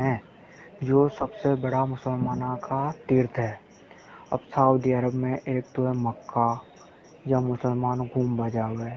है, जो मुसलमानों का सबसे बड़ा तीर्थ है। एक तो हे मक्का अर